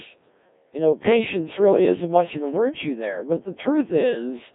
You know, patience really isn't much of a virtue there. But the truth is,